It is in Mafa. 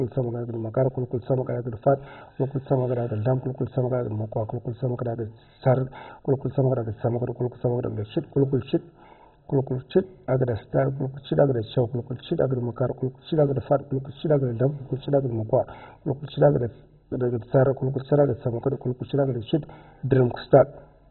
tsamkda gid fad, kulkul tsamkda gid zlam, kulkul tsamkda gid mokwa, kulkul tsamkda gid tsarrd, kulkul tsamkda gid tsamaki, kulkul tsamkda gid chudè, kulkul chud. kulkul chudè a gida stad, kulkul chudè a gida chaw, kulkul chudè a gida makar, kulkul chudè a gida fad, kulkul chudè a gida zlam, kulkul chudè a gida mokwa. kulkul chudè a gida tsarrd, kulkul chudè a gida tsamakid, kulkul chudè a gida chudè, dr'mbak stad.